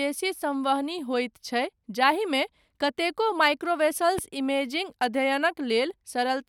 बेसी संवहनी होयत छै जाहिमे कतेको माइक्रोवेसल्स इमेजिंग अध्ययनक लेल